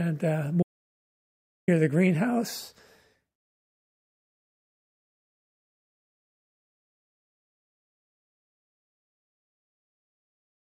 and uh, move near the greenhouse.